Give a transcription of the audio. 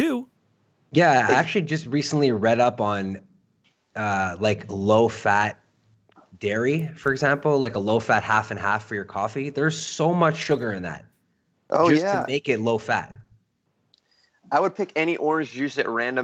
too. Yeah, I actually just recently read up on uh, like low fat dairy, for example, like a low fat half and half for your coffee. There's so much sugar in that. Oh just yeah. To make it low fat. I would pick any orange juice at random